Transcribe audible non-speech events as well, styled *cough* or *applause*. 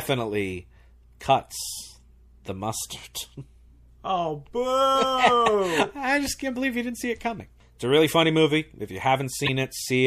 definitely cuts the mustard. *laughs* Oh, boo! *laughs* I just can't believe you didn't see it coming. It's a really funny movie. If you haven't seen it, see